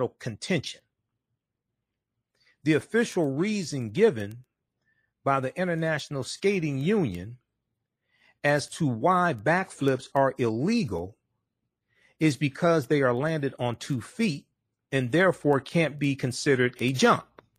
contention. The official reason given by the International Skating Union as to why backflips are illegal is because they are landed on two feet and therefore can't be considered a jump.